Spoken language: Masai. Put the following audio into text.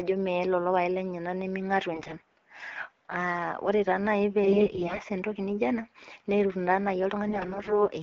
ajo meye lelo paek lenyenal. niminhatu enchan. ore taa naaji pee iyas entoki naijo ena, netum naa naji oltungani anoto